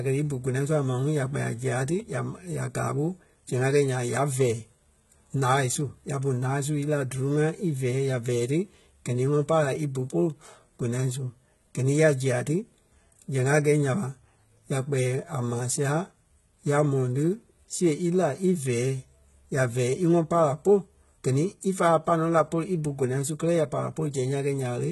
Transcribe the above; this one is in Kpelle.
kɛ̀ í bu gonâ a maa ŋuŋ ya kpɛɛ a zîa ti ya- ya gala ɓo zɛŋ a kɛ̀ nya ɓa ya vɛɛ ǹaai su, ya bu ǹaai su í lí la duluŋ ŋa í vɛɛ ya vɛɛ ti gɛ ni í ŋɔnɔ pai la í bu pôlu gonâ su. Gɛ ni ya zia ti, zɛŋ a gɛ̀ nya ɓa ya kpɛɛ a maa sîa ya mɔlɔŋ ti siɣe e lí la í vɛɛ. Ya vɛɛ í ŋɔnɔ pai la polu gɛ ni ífa pai nɔ la pôlu í bu gonâ su. Kɛ́lɛ ya pai la polu zɛŋ ya gɛi nya ɓa le,